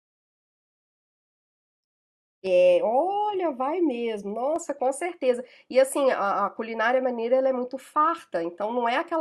É, olha, vai mesmo. Nossa, com certeza. E assim, a, a culinária maneira ela é muito farta, então não é aquela